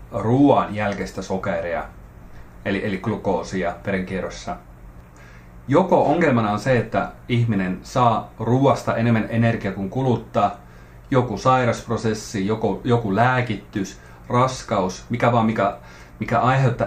ruoan jälkeistä sokeria, eli, eli glukoosia verenkierrossa. Joko ongelmana on se, että ihminen saa ruoasta enemmän energiaa kuin kuluttaa – joku sairasprosessi, joku, joku lääkitys, raskaus, mikä vaan mikä, mikä aiheuttaa